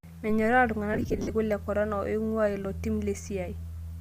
Menyorraa iltung'ana ilkiliku le korona oing'uaailo tim lesiai